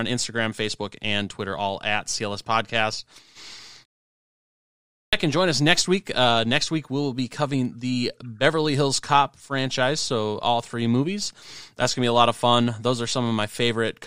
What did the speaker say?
on Instagram, Facebook, and Twitter, all at CLS Podcast. back and join us next week. Uh, next week, we'll be covering the Beverly Hills Cop franchise, so all three movies. That's going to be a lot of fun. Those are some of my favorite